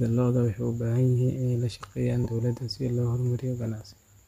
lo'da waxay u baahan yihiin inay la shaqeeyaan dawladda si loo horumariyo ganacsiga.